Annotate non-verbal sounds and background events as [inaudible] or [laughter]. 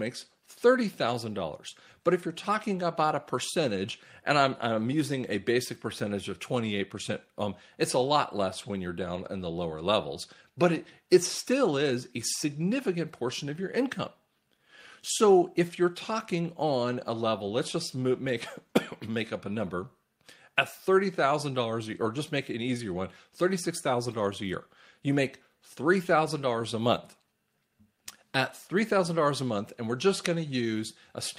makes $30,000. But if you're talking about a percentage, and I'm, I'm using a basic percentage of 28%, um, it's a lot less when you're down in the lower levels, but it, it still is a significant portion of your income. So if you're talking on a level, let's just make, [coughs] make up a number at $30,000 or just make it an easier one, $36,000 a year. You make $3,000 a month. At $3,000 a month, and we're just going to use a